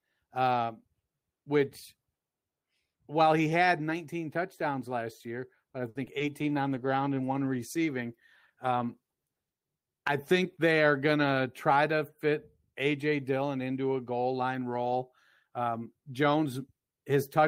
uh, which while he had 19 touchdowns last year, but I think 18 on the ground and one receiving, um, I think they are going to try to fit AJ Dillon into a goal line role. Um, Jones, his